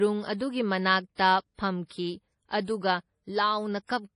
ꯑꯗꯨꯒꯤ ꯃꯅꯥꯛꯇ ꯐꯝꯈꯤ ꯑꯗꯨꯒ ꯂꯥꯎꯅ ꯀꯞꯈꯤ꯫